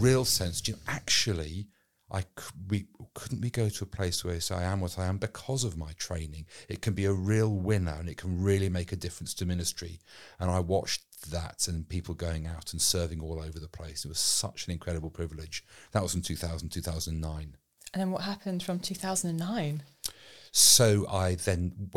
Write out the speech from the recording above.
real sense, you know, actually, I we, couldn't we go to a place where say, I am what I am because of my training? It can be a real winner and it can really make a difference to ministry. And I watched that and people going out and serving all over the place. It was such an incredible privilege. That was in 2000, 2009. And then what happened from 2009? So I then